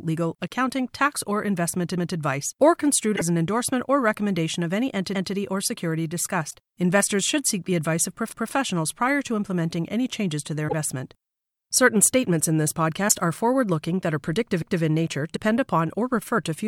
legal, accounting, tax, or investment advice, or construed as an endorsement or recommendation of any entity or security discussed. Investors should seek the advice of professionals prior to implementing any changes to their investment. Certain statements in this podcast are forward looking that are predictive in nature, depend upon, or refer to